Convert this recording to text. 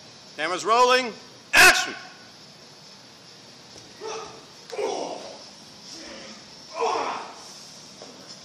Camera's rolling. Action!